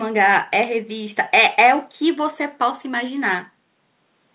mangá, é revista, é, é o que você possa imaginar.